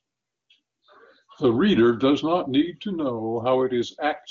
The reader does not need to know how it is